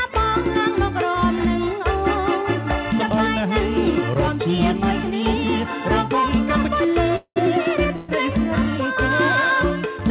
ង្គមកម្ពុជាត្រីស្ងាត់ស្ងាត់ស